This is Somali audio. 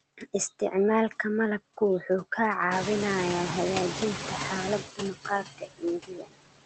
Isticmaalka malabku wuxuu kaa caawinayaa hagaajinta xaaladda maqaarka engegan.